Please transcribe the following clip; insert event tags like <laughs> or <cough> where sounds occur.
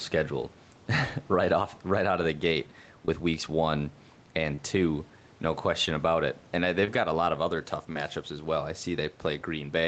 schedule. <laughs> right off right out of the gate with weeks one and two, no question about it. And uh, they've got a lot of other tough matchups as well. I see they play Green Bay